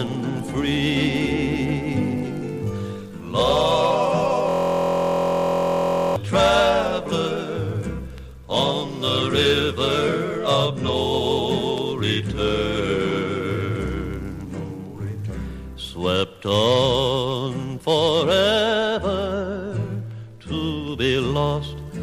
and free. Love traveler on the river. No return. Swept on forever to be lost